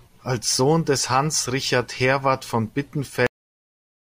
Als Sohn des Hans-Richard Herwarth von Bittenfeld